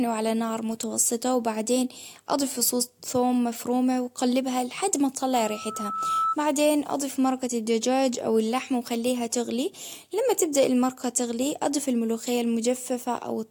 على نار متوسطة، وبعدين أضيفه ثوم مفرومة وأقلبها لحد ما تطلع ريحتها، بعدين أضف مرقة الدجاج أو اللحمة وخليها تغلي، لما تبدأ المرقة تغلي أضيف ملوخية المجففة أو